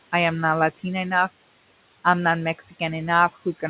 i am not latina enough i'm not mexican enough who's going